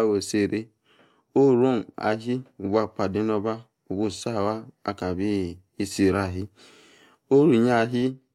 ba bi isri Orun inyi ahi